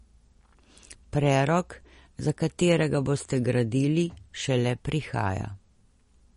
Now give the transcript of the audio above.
Prerok, za katerega boste gradili, šele prihaja.